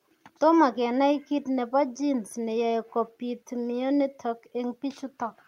Tomo kenai kiit nebo genes neyoe kobit mionitok eng' bichutok